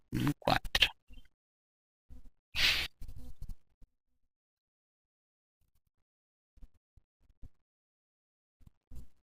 Cuatro.